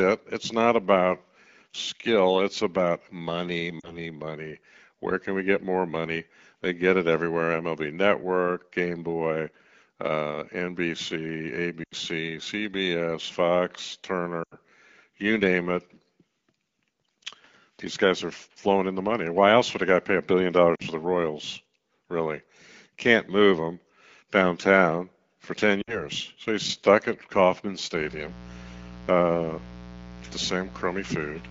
it. It's not about skill. It's about money, money, money. Where can we get more money? They get it everywhere MLB Network, Game Boy, uh, NBC, ABC, CBS, Fox, Turner, you name it these guys are flowing in the money. Why else would a guy pay a billion dollars for the Royals? Really, can't move them downtown for ten years, so he's stuck at Kauffman Stadium, uh, the same crummy food.